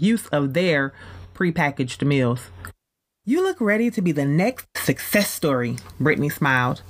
use of their prepackaged meals. You look ready to be the next success story, Brittany smiled.